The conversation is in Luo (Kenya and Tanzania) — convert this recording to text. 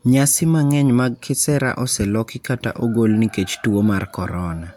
Nyasi mang'eny mag kisera oseloki kata ogol nikech tuo mar korona.